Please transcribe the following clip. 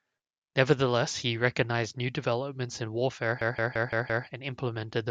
Nevertheless, he recognized new developments in warfare and implemented